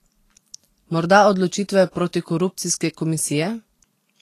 Morda odločitve protikorupcijske komisije?